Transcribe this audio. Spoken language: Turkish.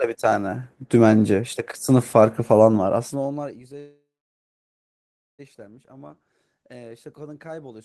ya bir tane dümenci işte sınıf farkı falan var. Aslında onlar güzel işlenmiş ama e, işte kadın kayboluyor